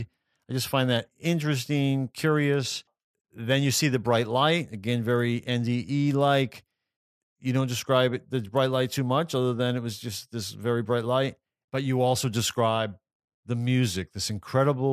I just find that interesting, curious. Then you see the bright light, again, very NDE like. You don't describe it, the bright light too much, other than it was just this very bright light. But you also describe the music, this incredible